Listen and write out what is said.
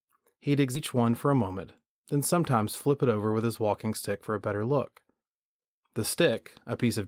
He'd examine each one for a moment, then sometimes flip it over with his walking stick for a better look. The stick, a piece of